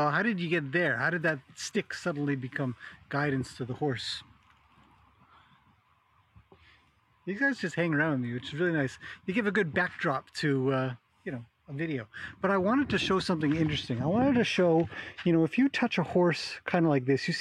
how did you get there? How did that stick suddenly become guidance to the horse? These guys just hang around with me, which is really nice. They give a good backdrop to, uh, you know, a video. But I wanted to show something interesting. I wanted to show, you know, if you touch a horse kind of like this, you